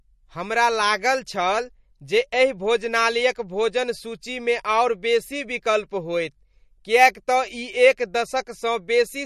हमरा लागल छल जे एहि भोजनालयक भोजन सूचीमे आओर बेसी विकल्प होयत किएक तँ ई एक दशकसँ बेसीसँ